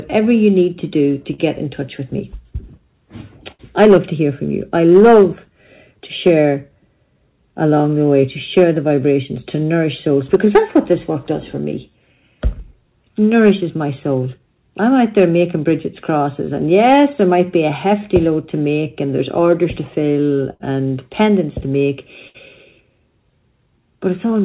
whatever you need to do to get in touch with me. I love to hear from you. I love to share along the way, to share the vibrations, to nourish souls, because that's what this work does for me. nourishes my soul. I'm out there making Brigid's crosses, and yes, there might be a hefty load to make, and there's orders to fill and pendants to make, but it's all